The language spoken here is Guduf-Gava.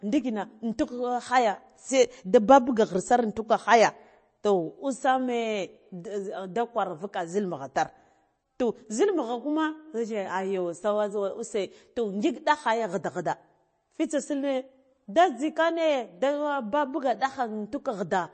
ndikina intuk ghaya se da babuga ghre sir intuk ghaya toh usamae da da kwar vuka zil mugha tar toh zil mugha kuma zere ayo use sawa sawa use to ngik dagha ai ghida shide fitsa thirnr dad zika ne da babuge ɗatha ntuk ghida